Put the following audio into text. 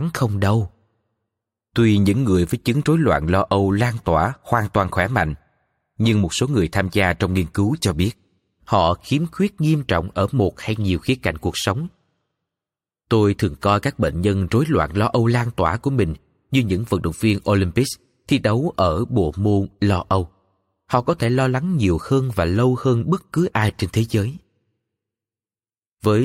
không đâu. Tuy những người với chứng rối loạn lo âu lan tỏa hoàn toàn khỏe mạnh, nhưng một số người tham gia trong nghiên cứu cho biết họ khiếm khuyết nghiêm trọng ở một hay nhiều khía cạnh cuộc sống tôi thường coi các bệnh nhân rối loạn lo âu lan tỏa của mình như những vận động viên olympic thi đấu ở bộ môn lo âu họ có thể lo lắng nhiều hơn và lâu hơn bất cứ ai trên thế giới với